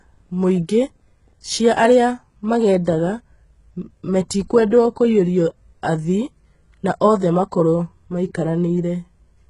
mũingĩ cia arĩa magendaga metikwendwo kũiyũrio athii, na othe makorwo maikarĩire